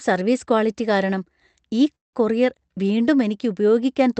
service quality കാരണം ഈ courier വീണ്ടും എനിക്ക് ഉപയോഗിക്കാന്‍